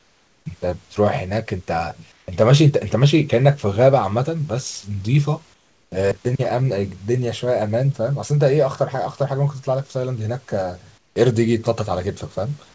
انت بتروح هناك انت انت ماشي انت, انت ماشي كانك في غابه عامه بس نظيفه الدنيا امن الدنيا شويه امان فاهم اصل انت ايه اخطر حاجه اخطر حاجه ممكن تطلع لك في تايلاند هناك آه، قرد يجي يتنطط على كتفك فاهم